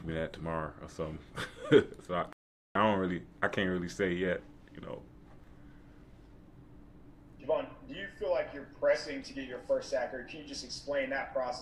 me that tomorrow or something. so, cause I don't really, I can't really say yet, you know. Javon, do you feel like you're pressing to get your first sack, or can you just explain that process?